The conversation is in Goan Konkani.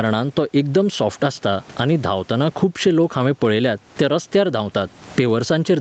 कारणान तो एकदम सॉफ्ट आसता आनी धांवताना खुबशे लोक हांवें पळयल्यात, ते रस्त्यार धांवतात, पेवर्सांचेर